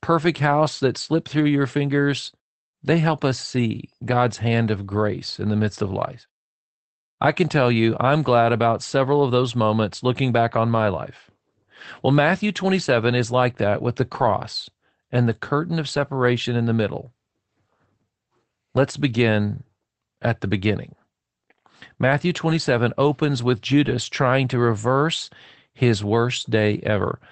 perfect house that slipped through your fingers, they help us see God's hand of grace in the midst of life. I can tell you, I'm glad about several of those moments looking back on my life. Well, Matthew 27 is like that with the cross and the curtain of separation in the middle. Let's begin at the beginning. Matthew 27 opens with Judas trying to reverse his worst day ever.